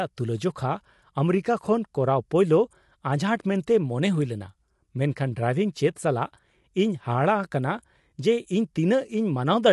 ᱛᱩᱞᱟᱹᱡᱚᱠᱷᱟ ᱟᱢᱮᱨᱤᱠᱟ ᱠᱷᱚᱱ ᱠᱚᱨᱟᱣ ᱯᱳᱭᱞᱳ ᱟᱡᱷᱟᱴ ᱢᱮᱱᱛᱮ ᱢᱚᱱᱮ ᱦᱩᱭ ᱞᱮᱱᱟ, ᱢᱮᱱᱠᱷᱟᱱ ᱰᱨᱟᱭᱵᱷᱤᱝ ᱪᱮᱫ ᱥᱟᱞᱟᱜ, ᱤᱧ ᱦᱟᱦᱟᱲᱟᱜ ᱟᱠᱟᱱᱟ ᱡᱮ ᱤᱧ ᱛᱤᱱᱟᱹᱜ ᱤᱧ ᱢᱟᱱᱟᱣ